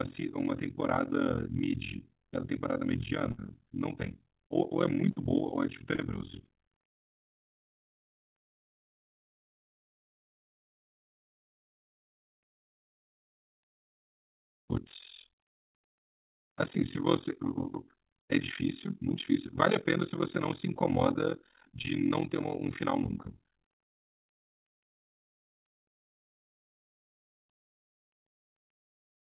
se- uma temporada mid, aquela temporada mediana, não tem. Ou, ou é muito boa ou é tipo tenebroso. Putz. Assim, se você. É difícil, muito difícil. Vale a pena se você não se incomoda de não ter uma- um final nunca.